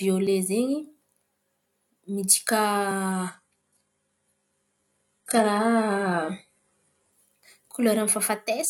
viole izen̈y midika karàha kolerany fahafahafatesana